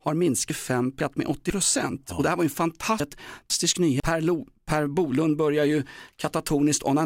har minskat med 85 procent. Ja. Och det här var en fantastisk nyhet. Per, Lo per Bolund börjar ju katatoniskt